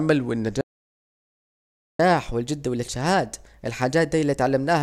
العمل والنجاح والجد والاجتهاد، الحاجات دي الي اتعلمناها